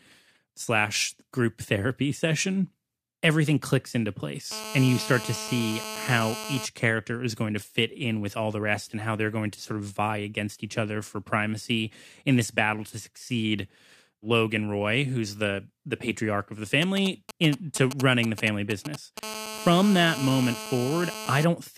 slash group therapy session. Everything clicks into place, and you start to see how each character is going to fit in with all the rest and how they're going to sort of vie against each other for primacy in this battle to succeed Logan Roy, who's the the patriarch of the family, into running the family business. From that moment forward, I don't